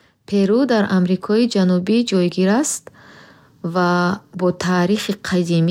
Перу дар Амрикои Ҷанубӣ ҷойгир аст ва бо таърихи қадимӣ,